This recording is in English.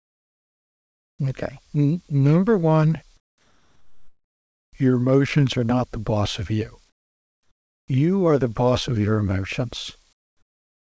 Okay. N- number one, your emotions are not the boss of you. You are the boss of your emotions.